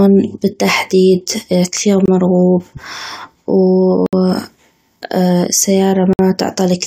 بالتحديد كثيغ مرغوب و سيارة ما تعطل